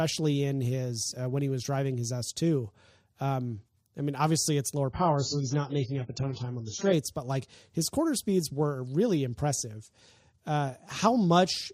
especially in his uh, when he was driving his S2. Um, I mean, obviously it's lower power, so he's not making up a ton of time on the straights, but like his corner speeds were really impressive. Uh, how much,